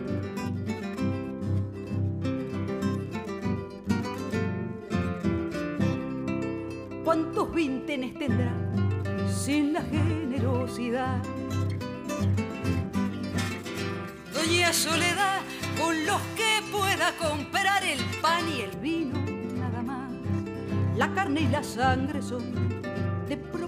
cuántos vintenes tendrá sin la generosidad. Doña Soledad, con los que pueda comprar el pan y el vino, nada más. La carne y la sangre son de